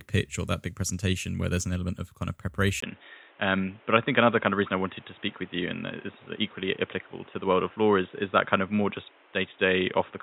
pitch or that big presentation where there's an element of kind of preparation um, but i think another kind of reason i wanted to speak with you and this is equally applicable to the world of law is is that kind of more just day-to-day off the